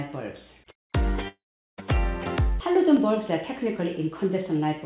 light bulbs. Halogen bulbs are technically incandescent light